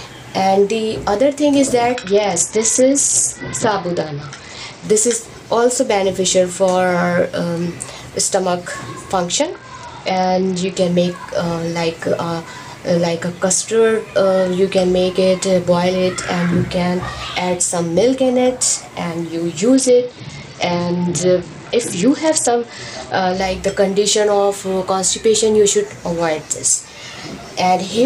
and the other thing is that yes this is sabudana this is also beneficial for um, stomach function and you can make uh, like uh, uh, like a custard uh, you can make it uh, boil it and you can add some milk in it and you use it and uh, if you have some like the condition of constipation you should avoid this and here